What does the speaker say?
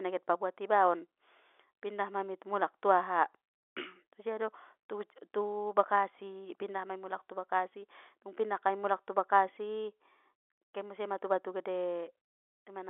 na get pabuat ibaon pindah mami mulak tu aha tu jia do tu bekasi pindah ma mi mulak tu bekasi dung pindah mulak kami tu bekasi ke muse ma tu batu gede ima